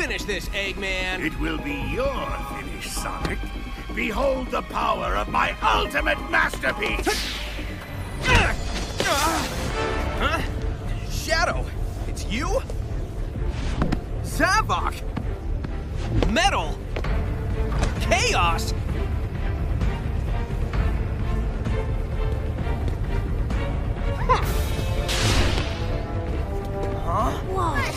finish this, Eggman. It will be your finish, Sonic. Behold the power of my ultimate masterpiece! You? Zavok! Metal! Chaos! Huh? Whoa.